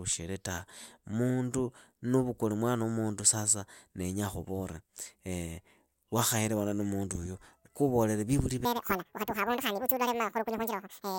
vikhatukhile tawe, mundu nuuvukule mwana wa mundu sasa ndenya khuvole waakhaelewana na muunduyu. kuuvolele vivuri veve khola. Ukhatukha havundu khandi iwe utsi ulole makhukukunyo khuunjiraokho